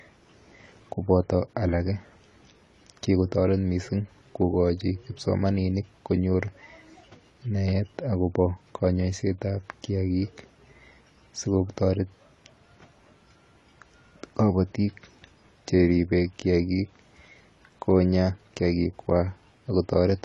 koboto alake. Kikotoret mising kokochi kipsomaninik boroindo konyor naet akobo kanyoisetab kiagik sikotoret kapatik cheribe kiagik sikonya kiagikwa akotoret